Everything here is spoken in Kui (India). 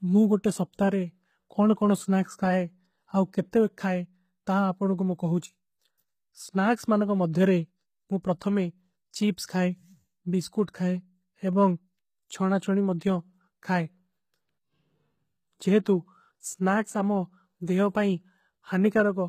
ମୁ ଗଟେ ସପ୍ତାରେ କୌନ କୌନ ସ୍ନାକ୍ସ ଖାଏ ଔର କିତ୍ତେ ଵେ ଖାଏ ତହାଂ ଆପଡୋଂ। କୋ ମୁ କହୂଁ ଜୀ ସ୍ନାକ୍ସ ମାନଗ ମଧ୍ଯରେ ମୁ ପ୍ରଥମେ ଚୀପ୍ସ ଖାଏ ବୀସକୂଟ ଖାଏ। ଔର ଛଣା ଛଣୀ ମଧ୍ଯୋଂ ଖାଏ ଜେହେ ତୁ ସ୍ନାକ୍ସ ଅମୋ ଦେହୋ ପାଇଂ ହାନୀ କରୋ କୋ।